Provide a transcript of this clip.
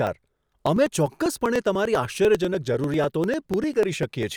વિચાર! અમે ચોક્કસપણે તમારી આશ્ચર્યજનક જરૂરિયાતોને પૂરી કરી શકીએ